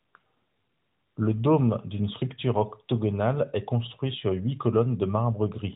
Le dôme d'un structure octogonale est construit sur huit colonnes de marbre gris.